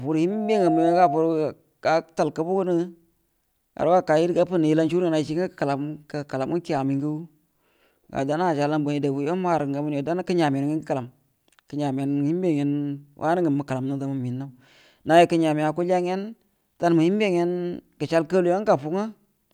gaffurə hiembe ngamu ya gaffu gərə gattal kəbuə gərə garo ga kay gərə ga fənnə illan sugur nganeciengwə gəkəlam gəkəlam ngwə kie amay ngagu ga danna’a acəal anfari dabu dana’a kənya mion gəau gəkəlam, kənya mion muru hien be gyen wanə ngə məkəlammaw damma mhinnaw naji kənyami akuəlja gyen danmuru hienbe gyen gəcəal kalu ya gaffugwa